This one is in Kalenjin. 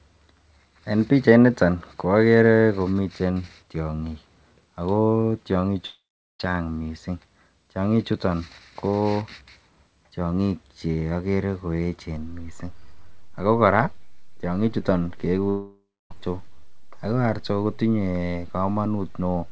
en pichait niton ko ogere komiten tyoongiik ooh tyongiik kochaang mising, tyoongiik chuton koogere koecheen mising ago koraa tyongiik chuton kegureen artook ooh artook kotinyee komonuut neoo